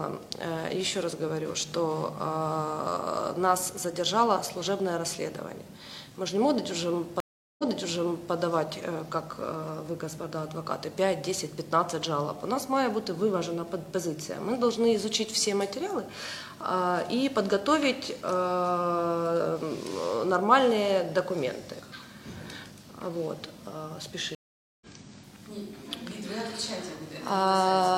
Э, еще раз говорю, что э, нас задержало служебное расследование. Мы же не можемо подавать, э, как вы, господа адвокаты, 5, 10, 15 жалоб. У нас мая будет выважена позиция. Мы должны изучить все материалы. Э, и подготовить э, нормальные документы. Вот, э, спешите, А,